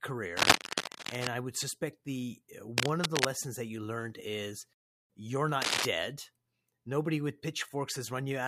career and i would suspect the uh, one of the lessons that you learned is you're not dead nobody with pitchforks has run you out